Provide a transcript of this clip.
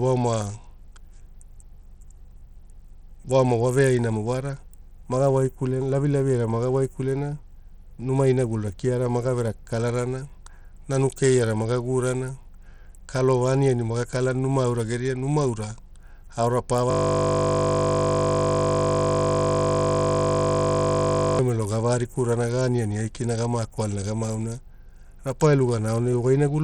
vooma vooma voveaina mo wara lavilavi airana maga waikulena numa inagulura kia gave lakakalara, nanu keiara mage vurana. kalova aniani mage kalana numa aura geria, numa aura aora pa melomelo gavarikurana aniani aikina gamoko alina. Rapa elugana aonai vo inagulu